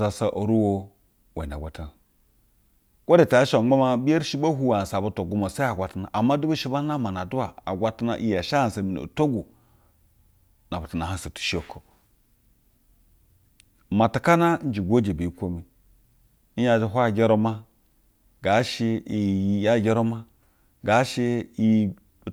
zasa oruwo we na agwatana. Kwo da te yaa she we, a gba maa bi yereshi bo hwuwo ahansa butu gwumwa o, seyi agwatana ama du beshe ba nama na aduwa agwatana iyi shɛ ahansa mi na nto gwu no butu na ahansa tu she oko. Mate kana njɛ gwoje biyi kwo mi. Nysje hwaye jerumo. Ngaa she iyi yaje jerumo, ngaa she iyi butu